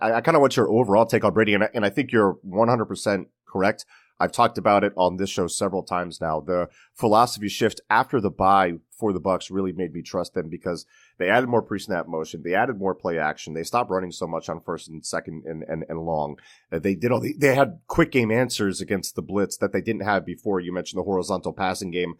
I kind of want your overall take on Brady, and I, and I think you're 100 percent correct. I've talked about it on this show several times now. The philosophy shift after the bye for the Bucs really made me trust them because they added more pre-snap motion, they added more play action, they stopped running so much on first and second and and, and long. Uh, they did all the, they had quick game answers against the blitz that they didn't have before. You mentioned the horizontal passing game